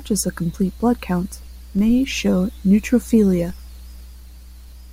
as a complete blood count may show neutrophilia.